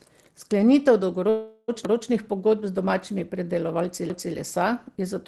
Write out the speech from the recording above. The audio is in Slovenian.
Sklenitev dolgoročnih pogodb z domačimi predelovalci lesa je zato